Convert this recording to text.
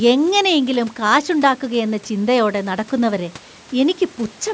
എങ്ങനെയെങ്കിലും കാശുണ്ടാക്കുകയെന്ന ചിന്തയോടെ നടക്കുന്നവരെ എനിക്ക് പുച്ഛമാണ്.